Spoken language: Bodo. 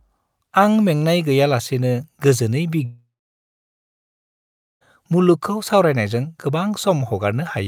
आं मेंनाय गैयालासेनो गोजोनै मुलुगखौ सावरायनायजों गोबां सम हगारनो